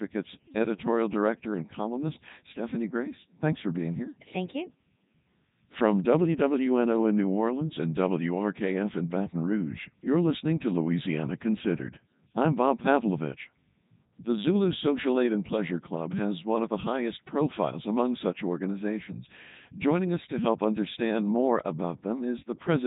Advocates editorial director and columnist, Stephanie Grace. Thanks for being here. Thank you. From WWNO in New Orleans and WRKF in Baton Rouge, you're listening to Louisiana Considered. I'm Bob Pavlovich. The Zulu Social Aid and Pleasure Club has one of the highest profiles among such organizations. Joining us to help understand more about them is the president